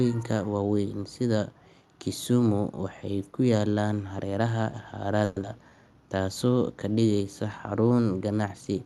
waweyn sidhaa Kisumu waxey ku yelaan harerada harada taas oo ka diigeysa xarun ganacsi